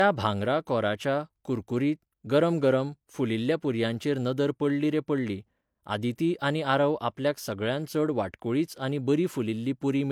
त्या भांगरा कोराच्या, कुरकुरीत, गरमगरम, फुलिल्ल्या पुरयांचेर नदर प़डली रे पडली, आदिती आनी आरव आपल्याक सगळ्यांत चड वाटकुळीच आनी बरी फुलिल्ली पुरी